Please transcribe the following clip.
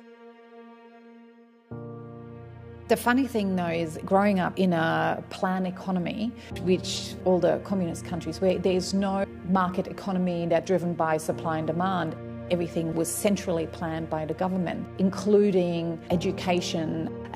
The funny thing though is growing up in a plan economy, which all the communist countries where there's no market economy that's driven by supply and demand. Everything was centrally planned by the government, including education,